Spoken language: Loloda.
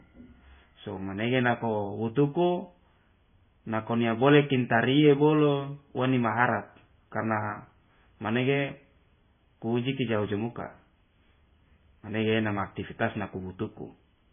so komanege nako wutuku nako nia bole kintarie bolo uwa nimaharap karna manege kuuijiki ja ojomoka manege ena ma aktivitas nako wutuku